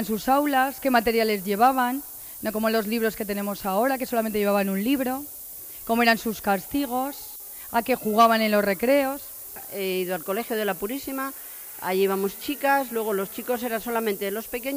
sus aulas, qué materiales llevaban no como los libros que tenemos ahora, que solamente llevaban un libro, cómo eran sus castigos, a qué jugaban en los recreos. He ido al colegio de la Purísima, allí íbamos chicas, luego los chicos eran solamente los pequeños,